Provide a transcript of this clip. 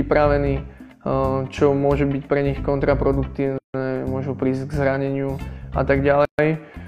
pripravení, e, čo môže byť pre nich kontraproduktívne, môžu prísť k zraneniu a tak ďalej.